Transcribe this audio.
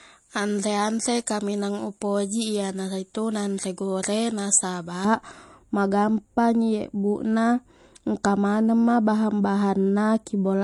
Anre-anre kaminang upoji iyanaritu nanre gore nasabaq magammpang iyebbuna engka maneng ma bahan-bahanna ki bola